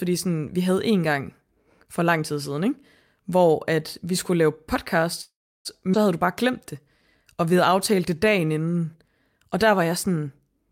fordi sådan, vi havde en gang for lang tid siden, ikke? hvor at vi skulle lave podcast, men så havde du bare glemt det. Og vi havde aftalt det dagen inden. Og der var jeg sådan,